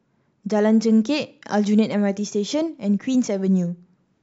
Jalan Chengkek Aljunied M R T Station and Queen's Avenue